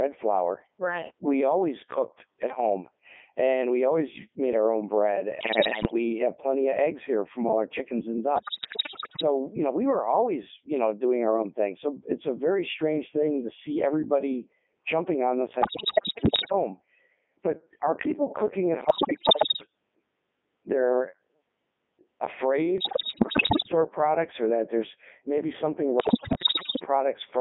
flour. Right. We always cooked at home and we always made our own bread and we have plenty of eggs here from all our chickens and ducks so you know we were always you know doing our own thing so it's a very strange thing to see everybody jumping on this idea of cooking at home but are people cooking at home because they're afraid of the grocery store products or that there's maybe something wrong with buying products